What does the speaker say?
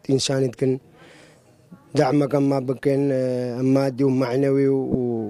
إنسانية كن دعمك أما بكن مادي ومعنوي و